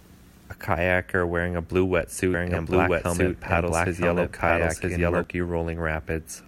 A kayaker wearing a blue wetsuit and black helmet paddles his yellow kayak in murky rolling rapids.